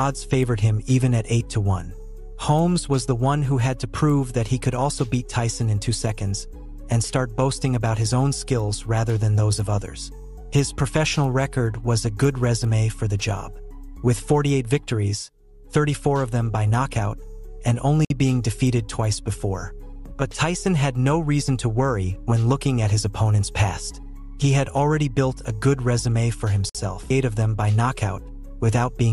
odds favored him even at 8 to 1. Holmes was the one who had to prove that he could also beat Tyson in two seconds and start boasting about his own skills rather than those of others. His professional record was a good resume for the job. With 48 victories, 34 of them by knockout, and only being defeated twice before. But Tyson had no reason to worry when looking at his opponent's past. He had already built a good resume for himself, eight of them by knockout, without being